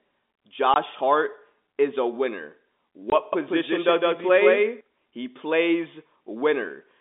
Josh Hart is a winner. What position does he play? He plays winner.